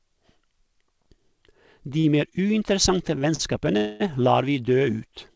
De mer uinteressante vennskapene lar vi dø ut.